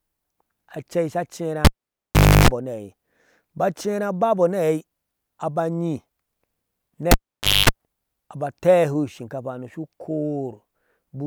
aceisha ceera ababɔ niaei aceera ababɔp ni aei aba anyii ni aba aytehe ishikafahano ukor bik